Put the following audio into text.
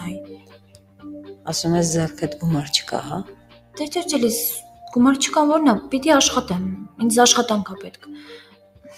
մնայի։ Ասում ես зерքդ գումար չկա, հա։ Դե դու ծելիս, գումար չկա որնա, պիտի աշխատեմ։ Ինձ աշխատանք է պետք։